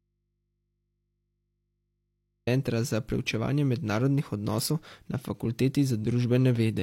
Centra za preučevanje mednarodnih odnosov na Fakulteti za družbene vede.